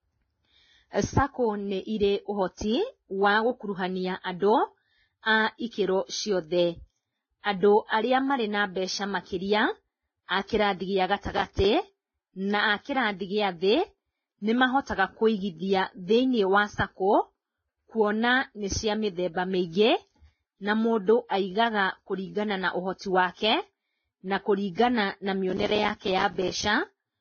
Sacco nĩ ĩrĩ ũhoti wa gũkuruhania andũ a ĩkĩro ciothe andũ arĩa marĩ na mbeca makĩria a kĩrathi gĩa gatagatĩ na akĩrathi gĩa thĩ nĩmahotaga kuĩgĩthia thĩiniĩ wa Sacco, kuona nĩ cia mĩthemba mĩingĩ na mũndũ aigaga kũringana na ũhoti wake na kũrinagana na mĩonere yake ya mbeca,